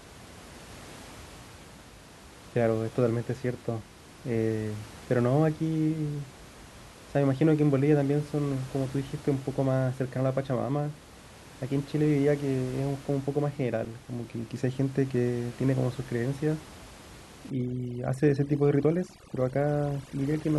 Claro, es totalmente cierto. Eh, pero no, aquí, o sea, me imagino que en Bolivia también son, como tú dijiste, un poco más cercano a la Pachamama. Aquí en Chile diría que es un- como un poco más general, como que quizá hay gente que tiene como sus creencias y hace ese tipo de rituales, pero acá diría que no